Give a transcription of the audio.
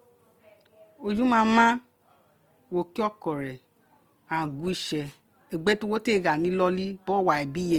eju ma ma wo kin ọkọ re aghan gwe itse egbe ti wo té gha ni inọli biri ọware biri